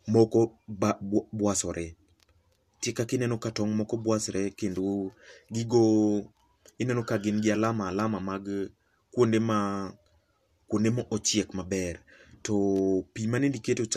moko bwasore. Nitie kaka ineno ka tong' moko bwasore kendo gigo, ineno ka gin gi alama alama mag kwonde ma ochiek maber. To pii ma nende iketocha